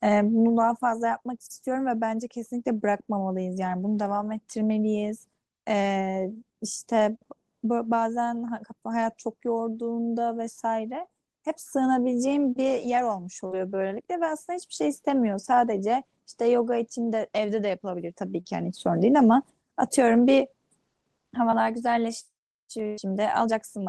Ee, bunu daha fazla yapmak istiyorum ve bence kesinlikle bırakmamalıyız yani bunu devam ettirmeliyiz. Ee, işte b- bazen ha- hayat çok yorduğunda vesaire hep sığınabileceğim bir yer olmuş oluyor böylelikle ve aslında hiçbir şey istemiyor. Sadece işte yoga için de evde de yapılabilir tabii ki yani hiç sorun değil ama atıyorum bir Havalar güzelleşiyor şimdi. Alacaksın